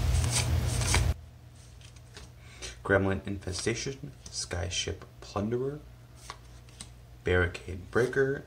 Gremlin Infestation, Skyship Plunderer, Barricade Breaker,